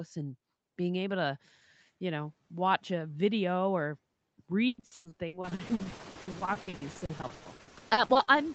and being able to, you know, watch a video or read something when I'm walking is so helpful. Uh, well, I'm